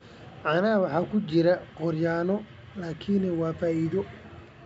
Caanaha waxaa ku jira Gooryaano laakiin waa faa'iido.